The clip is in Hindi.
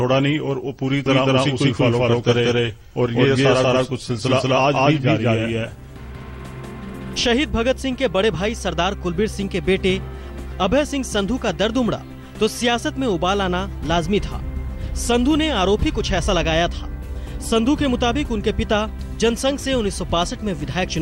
छोड़ा नहीं और वो पूरी तरह उसी को ही फॉलो करते रहे और ये सारा कुछ सिलसिला आज भी जारी है शहीद भगत सिंह के बड़े भाई सरदार कुलबीर सिंह के बेटे अभय सिंह संधु का दर्द उमड़ा तो सियासत में उबाल आना लाजमी था संधु ने आरोपी कुछ ऐसा लगाया था संधु के मुताबिक उनके पिता जनसंघ से उन्नीस में विधायक